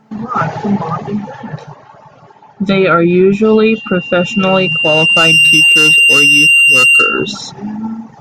They are usually professionally qualified teachers or youth workers.